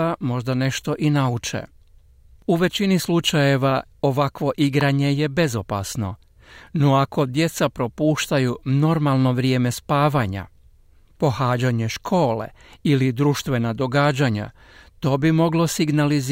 možda nešto i nauče. U većini slučajeva ovakvo igranje je bezopasno, no ako djeca propuštaju normalno vrijeme spavanja, pohađanje škole ili društvena događanja, to bi moglo signalizirati